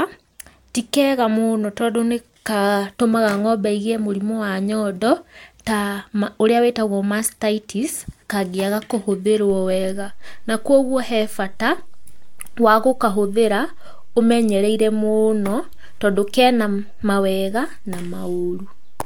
ti kega tondũ nĩgatũmaga ng'ombe igĩe mũrimũ wa nyondo ũrĩa wĩtagwo mastitis kangĩaga kũhũthĩrwo wega na koguo he bata wa gũkahũthĩra ũmenyereire mũno tondũ kena mawega na maũru.